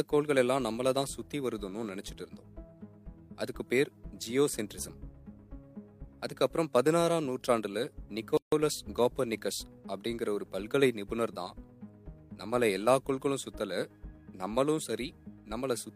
கோள்கள் எல்லாம் நம்மளை தான் சுற்றி வருதுன்னு நினச்சிட்டு இருந்தோம் அதுக்கு பேர் ஜியோசென்ட்ரிசம் அதுக்கப்புறம் பதினாறாம் நூற்றாண்டில் நிக்கோலஸ் நிக்கஸ் அப்படிங்கிற ஒரு பல்கலை நிபுணர் தான் நம்மளை எல்லா கோள்களும் சுற்றலை நம்மளும் சரி நம்மளை